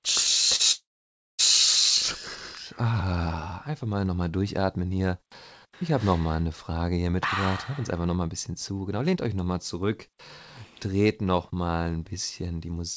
Ah, einfach mal nochmal durchatmen hier. Ich habe nochmal eine Frage hier mitgebracht. Hört uns einfach nochmal ein bisschen zu. Genau, lehnt euch nochmal zurück. Dreht nochmal ein bisschen die Musik